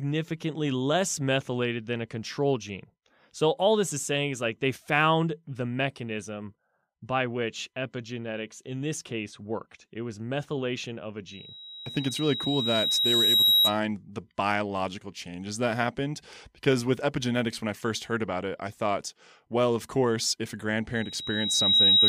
significantly less methylated than a control gene. So all this is saying is like they found the mechanism by which epigenetics in this case worked. It was methylation of a gene. I think it's really cool that they were able to find the biological changes that happened. Because with epigenetics, when I first heard about it, I thought, well, of course, if a grandparent experienced something, they're